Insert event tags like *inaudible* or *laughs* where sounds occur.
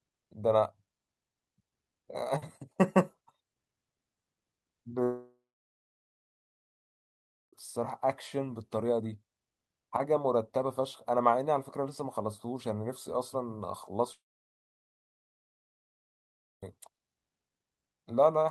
ده انا *laughs* الصراحه اكشن بالطريقه دي حاجه مرتبه فشخ انا مع اني على فكره لسه ما خلصتهوش انا نفسي اصلا اخلصه يعني لا لا يا